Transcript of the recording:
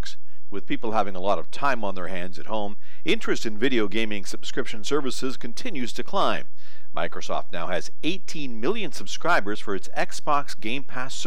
With people having a lot of time on their hands at home, interest in video gaming subscription services continues to climb. Microsoft now has 18 million subscribers for its Xbox Game Pass